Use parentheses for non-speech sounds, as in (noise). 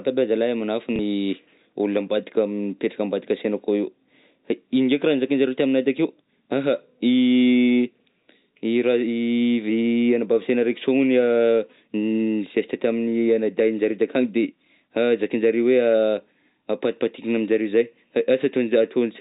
aby azalahy manafo ny (hesitation) olona ambadika, mipetraka ambadika ansena akô io, ino ndraika raha nozakainjareo taminahy takeo? Aha i, i raha, i vi- anabavisena raika soa hono a, nizesta tamin'ny anadahinjareo takagny de a zakainjareo hoe a- apatipatiriana aminjareo zay, asa ataoza- ataonsena